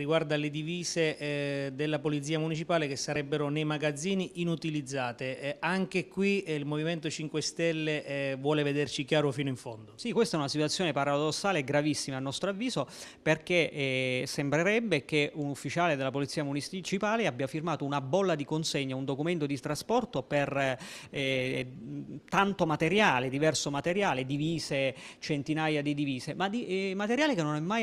riguarda le divise eh, della Polizia Municipale che sarebbero nei magazzini inutilizzate. Eh, anche qui eh, il Movimento 5 Stelle eh, vuole vederci chiaro fino in fondo. Sì, questa è una situazione paradossale e gravissima a nostro avviso perché eh, sembrerebbe che un ufficiale della Polizia Municipale abbia firmato una bolla di consegna, un documento di trasporto per eh, tanto materiale, diverso materiale, divise, centinaia di divise, ma di materiale che non è mai